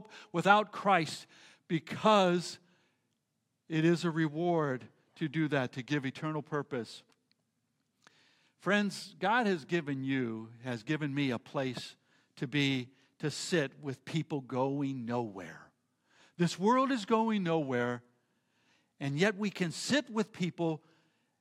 without Christ, because it is a reward to do that, to give eternal purpose. Friends, God has given you, has given me a place to be, to sit with people going nowhere. This world is going nowhere. And yet we can sit with people,